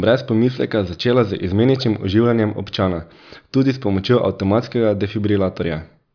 brez pomisleka začela z izmeničnim oživljanjem občana, tudi s pomočjo avtomatskega defibrilatorja.